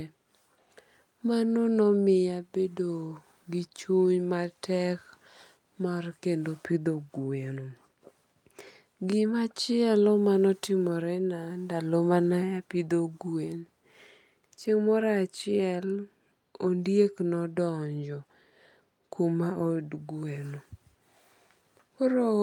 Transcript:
Mano nomiya abedo gi chuny matek mar kendo pidho gweno. Gimachielo manotimore na ndalo mane apidho gwen, chieng' moro achiel ondiek nodonjo kuma od gweno. Koro